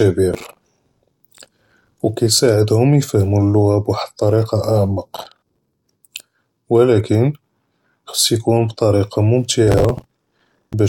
וְאֶת־תַּעְבִּיר, וּכּיַסְעַדְהּוּם יְפְהְמוּ לּוּגַ'ה בְּוַחְד אֶלְטְּרִיקַה אַעְמַק. וְלָקִין חַאס יְקוּן בִּטְרִיקַה מֻמְתַעָה בַּאש